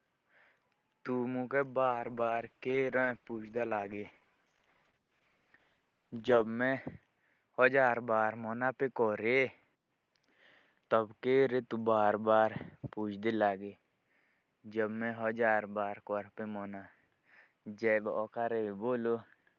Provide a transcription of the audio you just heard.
तो मेरो बार बार क्यूं पूछरा अगर मुझे दुबारा पूछा ना तो फिर मेरा गुस्सा